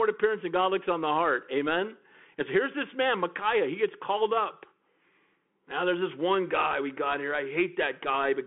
appearance and God looks on the heart. Amen? And so here's this man, Micaiah. He gets called up. Now there's this one guy we got here. I hate that guy, but